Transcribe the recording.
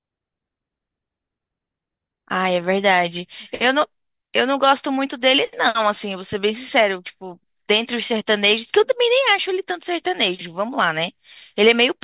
Ah, é verdade. Eu não, eu não gosto muito dele, não, assim, eu vou ser bem sincero, tipo, dentre os sertanejos, que eu também nem acho ele tanto sertanejo, vamos lá, né? Ele é meio